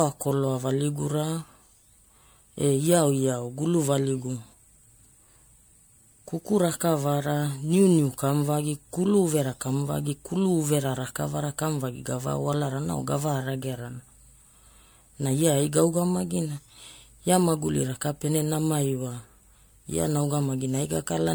Koloakoloa valigura e Iaoiao guluvaligu, kuku rakavara, niuniu kamuvagi, kulu uvera kamuvagi, kulu uvera rakavara kamuvagi gavawalarana o gavaragerana. Na ia ai gaugamagina, ia maguli raka pene nama iwa iana ugamagina ai gakalaana,